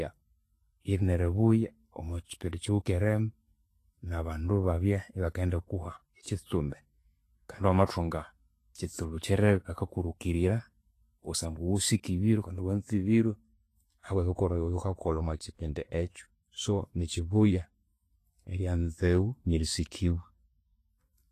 erina eribuya omwakyipindi ekyaghukeremu nabandu ibabya ibakendikuha ekyitsumbi. Kandi wamathunga ekyitsibu kyirebe, bakakurukirira kusangwa ghusikibirwe kandi wanzibirwe ahabwa ebikorwa byaghu ebyaghukakolha omwakyipindi ekyu. So nikyibuya eryanzibwa nerisikibwa.